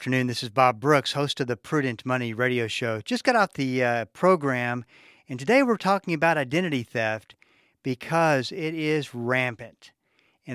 afternoon. This is Bob Brooks, host of the Prudent Money Radio Show. Just got off the uh, program, and today we're talking about identity theft because it is rampant. And